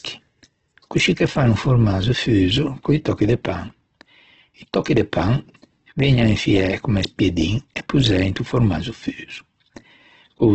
Coscì che fan o formazzo fuso co-i tòcchi de pan. I tòcchi de pan vëgnan infiæ comme spiedin e posæ into formazzo fuso. O